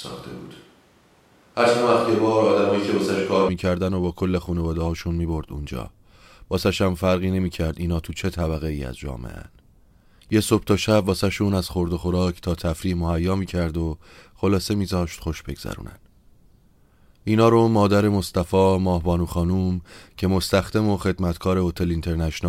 ساخته بود هر چند وقت یه بار آدمایی که واسش کار میکردن و با کل خانواده هاشون میبرد اونجا واسش هم فرقی نمیکرد اینا تو چه طبقه ای از جامعه هن. یه صبح تا شب اون از خورد و خوراک تا تفریح مهیا میکرد و خلاصه میذاشت خوش بگذرونن اینا رو مادر مصطفی ماهبانو خانوم که مستخدم و خدمتکار هتل اینترنشنال